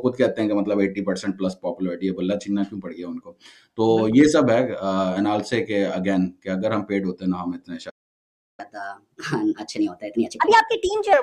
खुद कहते हैं कि मतलब एट्टी परसेंट प्लस पॉपुलरिटी है बल्ला छीनना क्यों पड़ गया उनको तो ये सब है एनालसे के अगेन कि अगर हम पेड होते ना हम इतने शायद हाँ, अच्छे नहीं होते इतनी अच्छी अभी आपकी टीम जो है